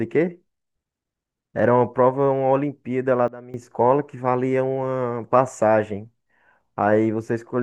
de quê? Era uma prova, uma Olimpíada lá da minha escola que valia uma passagem. Aí você